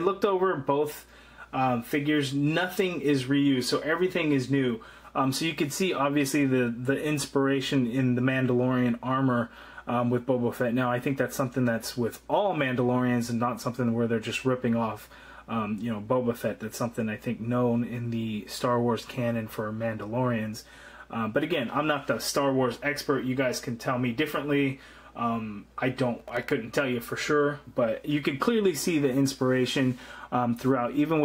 looked over both um, figures. Nothing is reused, so everything is new. Um, so you can see obviously the the inspiration in the Mandalorian armor um, with Boba Fett. Now, I think that's something that's with all Mandalorians and not something where they're just ripping off, um, you know, Boba Fett. That's something I think known in the Star Wars canon for Mandalorians. Uh, but again, I'm not the Star Wars expert. You guys can tell me differently um, I don't, I couldn't tell you for sure, but you can clearly see the inspiration um, throughout, even